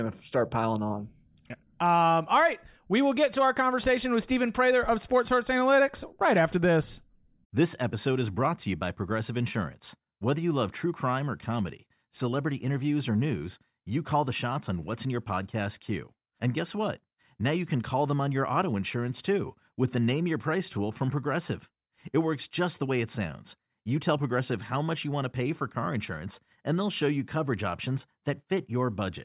going to start piling on. Um, all right, we will get to our conversation with Stephen Prather of Sports Source Analytics right after this. This episode is brought to you by Progressive Insurance. Whether you love true crime or comedy, celebrity interviews or news, you call the shots on what's in your podcast queue. And guess what? Now you can call them on your auto insurance too with the Name Your Price tool from Progressive. It works just the way it sounds. You tell Progressive how much you want to pay for car insurance, and they'll show you coverage options that fit your budget.